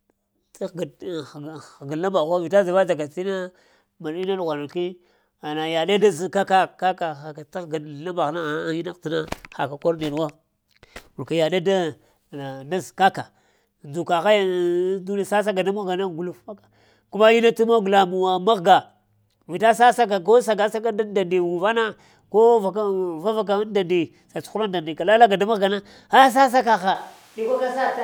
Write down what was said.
t'ghəgən t'həgən lambagh wo vita dzava-dzava ka t'ina mən ina ɗughwan ki, hana yaɗe da zə kak-kaka haka t’ ghəgən lambagh na? Hən ina ahdəna, ha ka kor nde ɗuwo wurka yaɗe da na na da zə kaka nduzka ghaya ŋ ŋh duniya sassa ka da mahga na gulufa ka. Kum ina t'mog lamuwa mahga vita sassak ko saga sa ka daŋ dandi muŋ vana, ko va vavaka ŋ dandi, sa cuhu ŋ dandi lala ka da mahga na ah sassa kaghaa ɗikwa ka sata,